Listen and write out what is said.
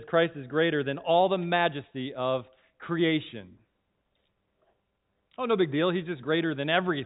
Christ is greater than all the majesty of creation. Oh, no big deal. He's just greater than